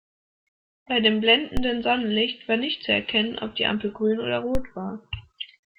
Bei dem blendenden Sonnenlicht war nicht zu erkennen, ob die Ampel grün oder rot war.